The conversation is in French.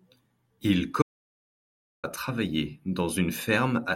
Il à travailler dans une ferme à